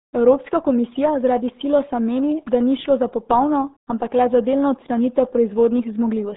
Evropska komisija zaradi silosa meni, da ni šlo za popolno, ampak le za delno odstranitev proizvodnih zmogljivosti.